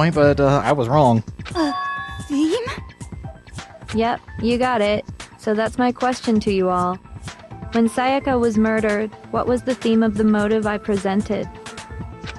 point, but uh, I was wrong. theme? Yep, you got it. So that's my question to you all. When Sayaka was murdered, what was the theme of the motive I presented?